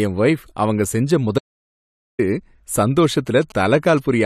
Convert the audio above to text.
என் wife அவங்க செஞ்ச முதல் சந்தோஷத்துல தலைகால்